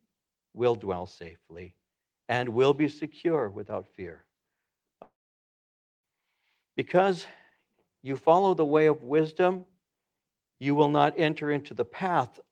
will dwell safely and will be secure without fear Because you follow the way of wisdom, you will not enter into the path